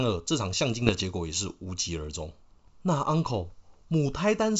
了。这场相亲的结果也是无疾而终。那 uncle 母胎单